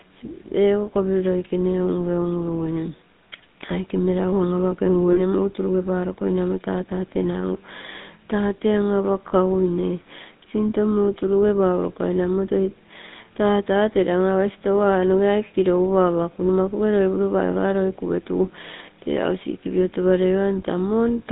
eego kopiro loi kene unge un-uruguine, aike melagu an-apakenguine muu turuge palo koinnammo tatateranguine. Tate an-apakaguine sinto muu turuge paiokoinammo tata telam apasi petegua noge aike kilogupa apaku nomakuge loipuro paigu loi kupetu tee hausik piotopareiogo amm taa moni